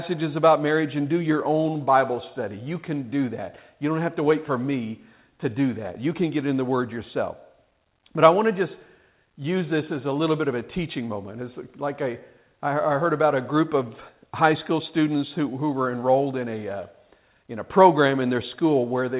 passages about marriage and do your own Bible study. You can do that. You don't have to wait for me to do that. You can get in the Word yourself. But I want to just use this as a little bit of a teaching moment. It's like I heard about a group of high school students who, who were enrolled in a, uh, in a program in their school where they